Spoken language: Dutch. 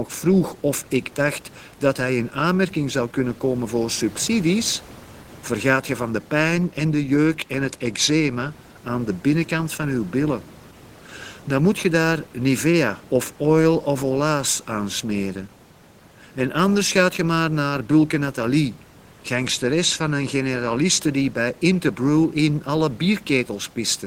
nog vroeg of ik dacht dat hij in aanmerking zou kunnen komen voor subsidies, vergaat je van de pijn en de jeuk en het eczema aan de binnenkant van uw billen. Dan moet je daar Nivea of oil of olaas aansmeren. En anders gaat je maar naar Bulke Nathalie, is van een generaliste die bij Interbrew in alle bierketels piste.